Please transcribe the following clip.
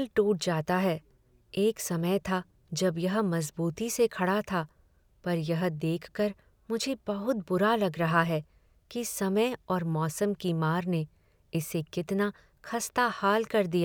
टूट जाता है। एक समय था जब यह मजबूती से खड़ा था, पर यह देख कर मुझे बहुत बुरा लग रहा है कि समय और मौसम की मार ने इसे कितना खस्ताहाल कर